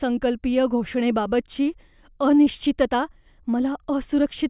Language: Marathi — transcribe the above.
अर्थसंकल्पीय घोषणेबाबतची अनिश्चितता मला असुरक्षित